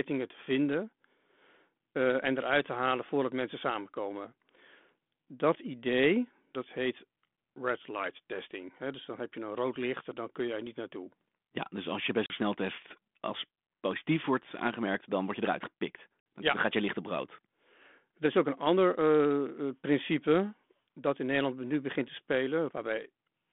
te vinden eh, en eruit te halen voordat mensen samenkomen. Dat idee, dat heet red light testing. dus dan heb je een rood licht en dan kun je er niet naartoe. Ja, dus als je bij zo'n sneltest als positief wordt aangemerkt, dan word je eruit gepikt. Dan, gaat je licht op rood. Er is ook een ander eh, eh, principe dat in Nederland nu begint te spelen, waarbij